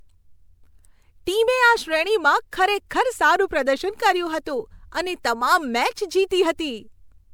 ટીમે આ શ્રેણીમાં ખરેખર સારું પ્રદર્શન કર્યું હતું અને તમામ મેચ જીતી હતી.